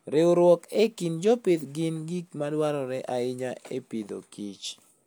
Riwruok e kind jopith gin gik madwarore ahinya e Agriculture and Food.